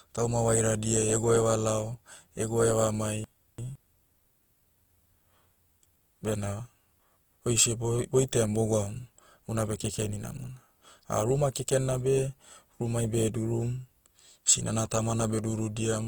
tauma vairadiai hegoeva lao, hegoeva mai, bena, oise boh- boitam bogwaum, unabe kekeni namona. A ruma keken na beh, rumai behedurum, sinana tamana bedurudiam,